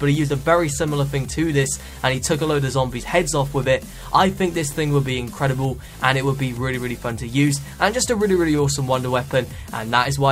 but he used a very similar thing to this, and he took a load of zombies' heads off with it. I think this thing would be incredible, and it would be really really fun to use, and just a really really awesome wonder weapon. And that is why